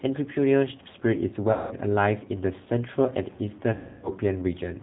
entrepreneurial spirit is well alive in the central and eastern european region